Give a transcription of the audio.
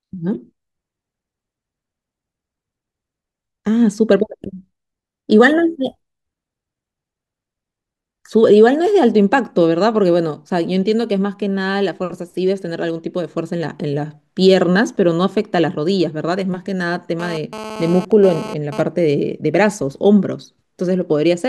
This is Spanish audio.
¿no? Ah, súper. Igual no es Su- igual no es de alto impacto, ¿verdad? Porque bueno, o sea, yo entiendo que es más que nada la fuerza, sí debes tener algún tipo de fuerza en la, en las piernas, pero no afecta a las rodillas, ¿verdad? Es más que nada tema de, de músculo en, en la parte de, de brazos, hombros. Entonces lo podría hacer,